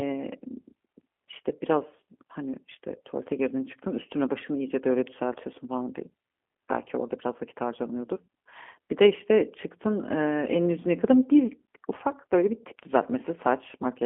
işte biraz hani işte tuvalete girdin çıktın üstüne başını iyice böyle düzeltiyorsun falan bir belki orada biraz vakit harcanıyordur. Bir de işte çıktın eee elini yüzünü yıkadın bir ufak böyle bir tip düzeltmesi saç makyaj.